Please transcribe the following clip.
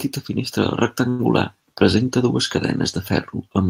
petita finestra rectangular presenta dues cadenes de ferro a